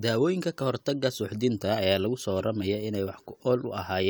Daawooyinka ka hortagga suuxdinta ayaa lagu soo waramayaa inay wax ku ool u ahaayeen